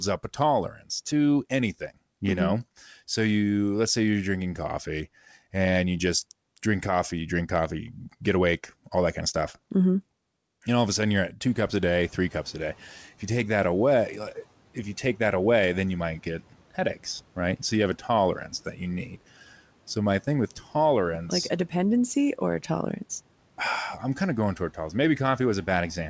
up a tolerance to anything, you mm-hmm. know? So you let's say you're drinking coffee and you just drink coffee, drink coffee, get awake, all that kind of stuff. Mm-hmm. And all of a sudden you're at two cups a day, three cups a day. If you take that away, if you take that away, then you might get headaches, right? So you have a tolerance that you need. So my thing with tolerance Like a dependency or a tolerance? I'm kind of going toward tolls. Maybe coffee was a bad example.